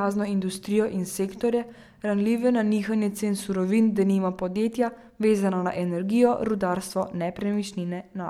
industrijo in sektorje, ranljive na nihanje cen surovin, denimo podjetja, vezana na energijo, rudarstvo, nepremičnine,